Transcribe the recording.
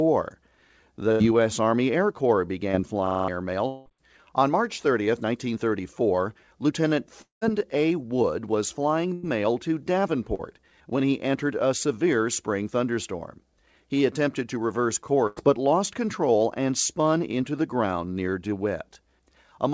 The U.S. Army Air Corps began flying airmail. On March 30, 1934, Lieutenant Thurmond A. Wood was flying the mail to Davenport when he entered a severe spring thunderstorm. He attempted to reverse course but lost control and spun into the ground near DeWitt. A